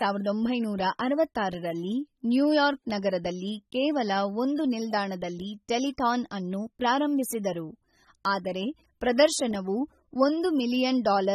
೧೯೬೬ ರಲ್ಲಿ ನ್ಯೂಯಾರ್ಕ್ ನಗರದಲ್ಲಿ ಕೇವಲ ಒಂದು ನಿಲ್ದಾಣದಲ್ಲಿ ಟೆಲಿಥಾನ್ ಅನ್ನು ಪ್ರಾರಂಭಿಸಿದರು, ಆದರೆ ಪ್ರದರ್ಶನವು $೧ ಮಿಲಿಯನ್